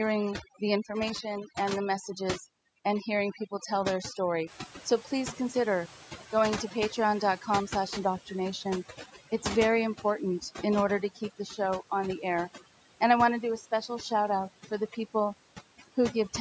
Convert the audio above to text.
hearing the information and the messages and hearing people tell their story. So please consider going to patreon.com slash indoctrination. It's very important in order to keep the show on the air. And I want to do a special shout out for the people who give